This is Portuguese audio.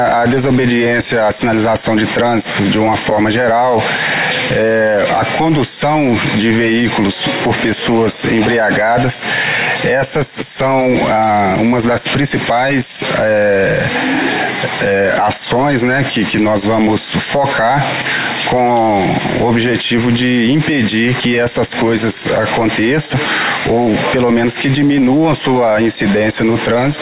a desobediência à sinalização de trânsito de uma forma geral, eh, a condução de veículos por pessoas embriagadas, essas são ah, umas das principais é, é, ações né, que, que nós vamos focar com o objetivo de impedir que essas coisas aconteçam ou pelo menos que diminuam sua incidência no trânsito